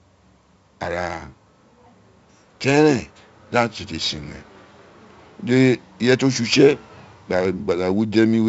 aghaan tori eren di aa tete sin iwen di ireye ti otsi utse gba gba da wi udemi we